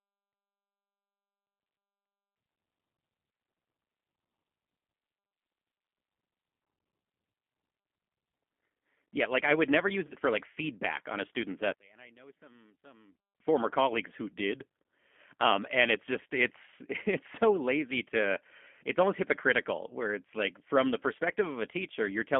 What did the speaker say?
Yeah, like I would never use it for like feedback on a student's essay, and I know some some former colleagues who did, Um, and it's just it's it's so lazy to it's almost hypocritical where it's like from the perspective of a teacher, you're telling